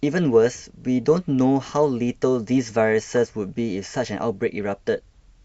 even worse we don't know how lethal these viruses would be if such an outbreak erupted